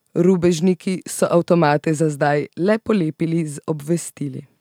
Rubežniki so avtomate za zdaj le polepili z obvestili.